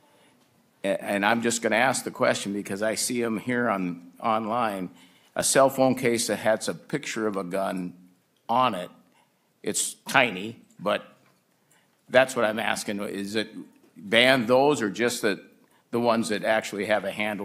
and I'm just going to ask the question because I see them here on online, a cell phone case that has a picture of a gun on it. It's tiny, but that's what I'm asking. Is it ban those or just the, the ones that actually have a handle